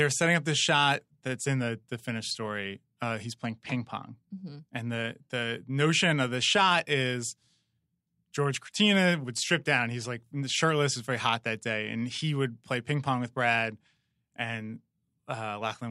setting up this shot that's in the the finished story. Uh, he's playing ping pong, mm-hmm. and the the notion of the shot is George Cortina would strip down. He's like shirtless. It's very hot that day, and he would play ping pong with Brad, and uh, Lachlan